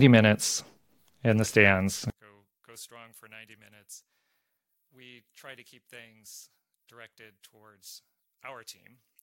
minutes in the stands, go go strong for 90 minutes. We try to keep things directed towards our team.